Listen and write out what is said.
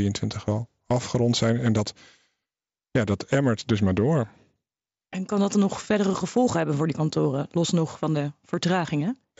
2023 wel afgerond zijn. En dat, ja, dat emmert dus maar door. En kan dat nog verdere gevolgen hebben voor die kantoren, los nog van de vertragingen?